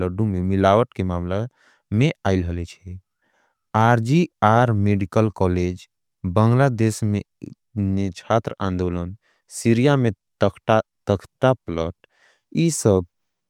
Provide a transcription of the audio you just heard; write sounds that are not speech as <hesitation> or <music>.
लडु में, मिलावट के मामला में, आयल हले छे। RG Kar medical college, Bangladesh में <hesitation> चात्र आंदोलन, सिरिया में <hesitation> तक्टा प्लट, इस सब